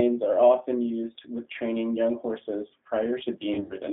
reins are often used with training young horses prior to being ridden.